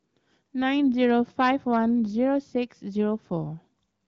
nine zero five one zero six zero four